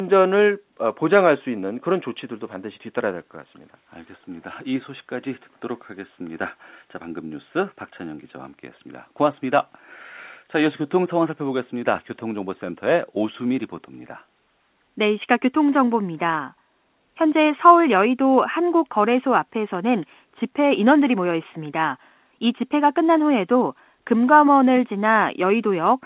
안전을 어, 보장할 수 있는 그런 조치들도 반드시 뒤따라야 될 것 같습니다. 알겠습니다. 이 소식까지 듣도록 하겠습니다. 자, 방금 뉴스 박찬영 기자와 함께했습니다. 고맙습니다. 자, 이어서 교통 상황 살펴보겠습니다. 교통정보센터의 오수미 리포터입니다. 네, 이 시각 교통정보입니다. 현재 서울 여의도 한국거래소 앞에서는 집회 인원들이 모여 있습니다. 이 집회가 끝난 후에도 금감원을 지나 여의도역,